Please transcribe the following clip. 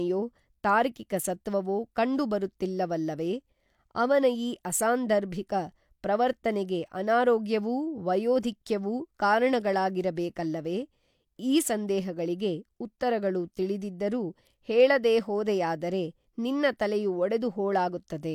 ತಾರ್ಕಿಕ ಸತ್ವವೋ ಕಂಡುಬರುತ್ತಿಲ್ಲವಲ್ಲವೇ ಅವನ ಈ ಅಸಾಂದರ್ಭಿಕ ಪ್ರವರ್ತನೆಗೆ ಅನಾರೋಗ್ಯವೂ ವಯೋಧಿಕ್ಯವೂ ಕಾರಣಗಳಾಗಿರಬೇಕಲ್ಲವೇ ಈ ಸಂದೇಹಗಳಿಗೆ ಉತ್ತರಗಳು ತಿಳಿದಿ ದ್ದರೂ ಹೇಳದೇ ಹೋದೆಯಾದರೇ ನಿನ್ನ ತಲೆಯು ಒಡೆದು ಹೋಳಾಗುತ್ತದೆ